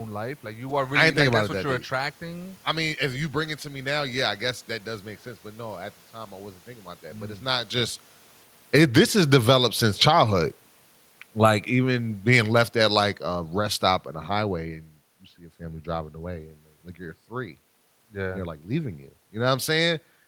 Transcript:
own life? Like you are really I like, that's what that you're deep. attracting. I mean, if you bring it to me now, yeah, I guess that does make sense. But no, at the time I wasn't thinking about that. Mm. But it's mm. not just it, this has developed since childhood. Like even being left at like a rest stop on a highway and you see a family driving away and like, like you're three. Yeah. they're like leaving you. You know what I'm saying?